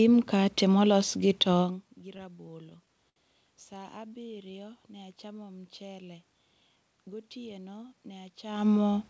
mkate molos gi tong' gi rabolo, saa abiriyo ne achamo mchele, gotieno ne achamo